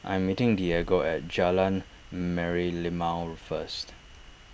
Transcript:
I am meeting Diego at Jalan Merlimau first